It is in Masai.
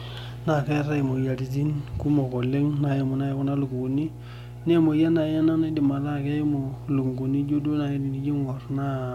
naa keetae moyiaritin kumok nayimu lukunguni naa emoyian ena nayimu lukunguni ijio najii tenijo aing'or